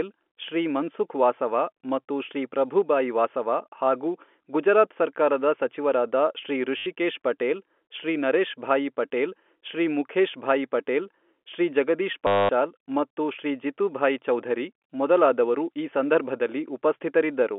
ಶ್ರೀ ಮನ್ಸುಖ್ ವಾಸವ ಮತ್ತು ಶ್ರೀ ಪ್ರಭುಭಾಯಿ ವಾಸವ ಹಾಗು ಗುಜರಾತ್ ಸರ್ಕಾರದ ಸಚಿವರಾದ ಶ್ರೀ ಋಶಿಕೇಶ್ ಪಟೇಲ್, ಶ್ರೀ ನರೇಶ್ ಭಾಯಿ ಪಟೇಲ್, ಶ್ರೀ ಮುಖೇಶ್ ಭಾಯ್ ಪಟೇಲ್, ಶ್ರೀ ಜಗದೀಶ್ ಪಾಂಚಾಲ್ ಮತ್ತು ಶ್ರೀ ಜಿತುಭಾಯಿ ಚೌಧರಿ ಮೊದಲಾದವರು ಈ ಸಂದರ್ಭದಲ್ಲಿ ಉಪಸ್ಥಿತರಿದ್ದರು.